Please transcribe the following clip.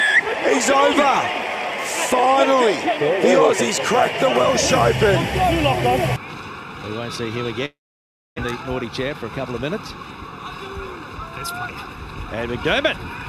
He's over. Finally, the Aussies cracked the Welsh Open. We won't see him again. the naughty chair for a couple of minutes. And McDermott